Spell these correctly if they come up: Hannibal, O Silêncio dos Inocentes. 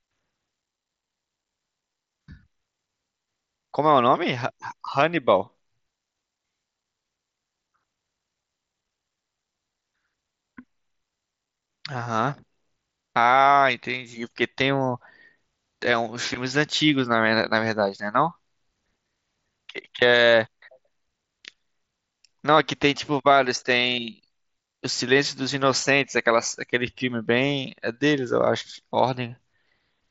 Como é o nome? Ha- Hannibal. Aham. Ah, entendi. Porque tem um, é um- os filmes antigos, na, ver- na verdade, né? Não? Que é, não, aqui tem tipo vários. Tem O Silêncio dos Inocentes, aquelas, aquele filme bem. É deles, eu acho. Ordem.